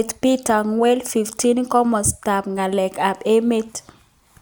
Peter Ngwale. 15 Komostap ng'aleek ap emeet